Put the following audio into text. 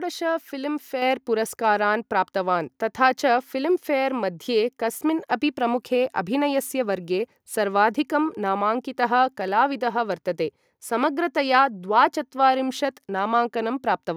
Film फेर् पुरस्कारान् प्राप्तवान् तथा च फिल्म् फेर् मध्ये कस्मिन् अपि प्रमुखे अभिनयस्य वर्गे सर्वाधिकं नामाङ्कितः कलाविदः वर्तते, समग्रतया द्वाचत्वारिंशत् नामाङ्कनं प्राप्तवान्।